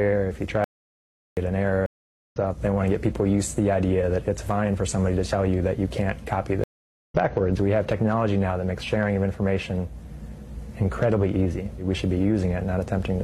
If you try get an error up. They want to get people used to the idea that it's fine for somebody to tell you that you can't copy this. backwards. We have technology now that makes sharing of information incredibly easy. We should be using it, not attempting to